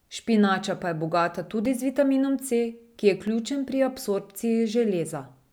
Špinača pa je bogata tudi z vitaminom C, ki je ključen pri absorpciji železa.